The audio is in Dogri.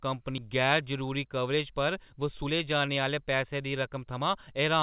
कंपनियें गैर-जरूरी कवरेज पर वसूले जाने आह्‌ले पैसें दी रकमा थमां हैरान